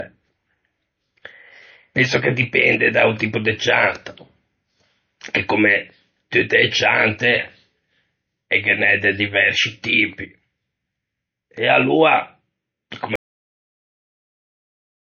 Penso che dipende da-o tipo de cianta, che comme tutte e ciante ghe n'é de diversci tipi, e aloa, comme